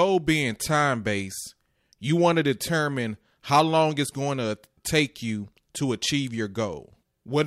being time based, you want to determine how long it's going to take you to achieve your goal whether